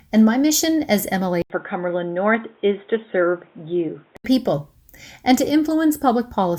and my mission as MLA for Cumberland North is to serve you, the people, and to influence public policy